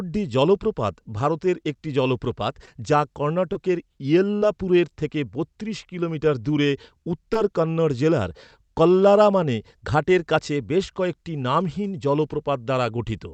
জলপ্রপাত ভারতের একটি জলপ্রপাত যা কর্ণাটকের ইয়েল্লাপুরের থেকে বত্রিশ কিলোমিটার দূরে উত্তর কন্নড় জেলার কল্লারামানে ঘাটের কাছে বেশ কয়েকটি নামহীন জলপ্রপাত দ্বারা গঠিত।